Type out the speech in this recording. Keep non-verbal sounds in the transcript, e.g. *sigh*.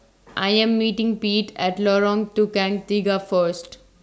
*noise* I Am meeting Pete At Lorong Tukang Tiga First